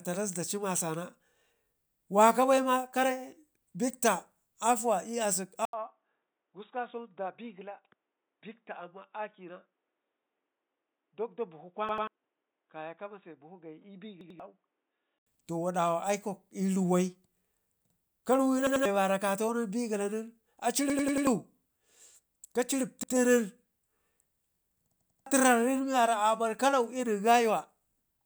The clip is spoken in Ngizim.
katanas daci masana waka bai ma kare bikta afuwa l'asək aa gusku kasau da begəla bikta amma akəna daƙda buhu kwan kaya kamase buhu gayi l'begəla auu. to wadawa aikwak l'riwau karuyina be wara kataunen begək nen aciripcidu kaciripciden nen, na tiraren wara abar kalau l'nen gayuwa